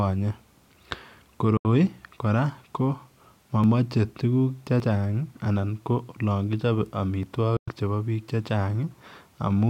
kikwanyei jkoroi kora ko mamachei tuguuk chechaang anan ko olaan kichape amitwagiik chebo biik che chaang ii amuun